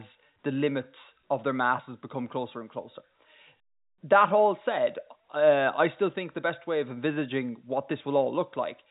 the limits of their masses become closer and closer. That all said, uh, I still think the best way of envisaging what this will all look like